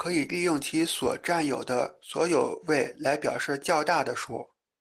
可以利用其所占有的所有位来表示较大的数。